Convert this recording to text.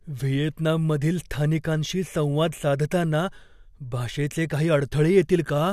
व्हिएतनाममधील स्थानिकांशी संवाद साधताना भाषेचे काही अडथळे येतील का?